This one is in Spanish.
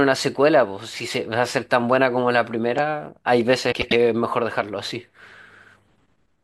una secuela, pues si se va a ser tan buena como la primera, hay veces que es mejor dejarlo así,